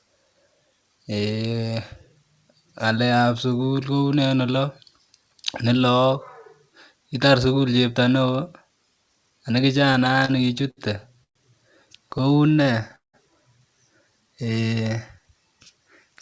ngalekap sugul kounee en olon kitar sugul cheptoo neoo ani kichanayat nikichute kounee ee